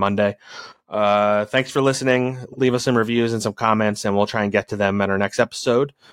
Monday. Uh, thanks for listening. Leave us some reviews and some comments, and we'll try and get to them in our next episode.